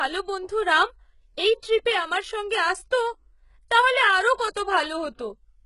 ভালো বন্ধু রাম এই ট্রিপে আমার সঙ্গে আসত! তাহলে আরও কত ভালো হত।